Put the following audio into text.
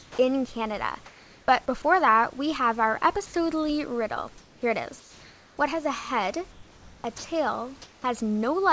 in Canada. But before that, we have our episodely riddle. Here it is What has a head, a tail, has no